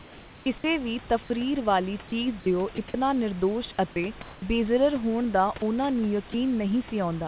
ਕਿਸੇ ਵੀ ਤਫਰੀਹ ਵਾਲੀ ਚੀਜ਼ ਦਿਓ ਇਤਨਾ ਨਿਰਦੋਸ਼ ਅਤੇ ਬੇਜ਼ਰਰ ਹੋਣ ਦਾ ਉਹਨਾਂ ਨੂੰ ਯਕੀਨ ਨਹੀਂ ਸੀ ਆਉਂਦਾ.